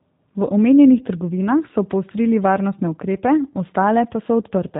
V omenjenih trgovinah so poostrili varnostne ukrepe, ostale pa so odprte.